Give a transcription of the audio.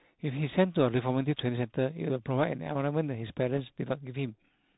if he's sent to a reformative training centre it would provide an environment that his parents did not give him